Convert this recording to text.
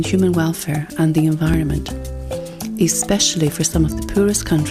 human welfare and the environment, especially for some of the poorest countries,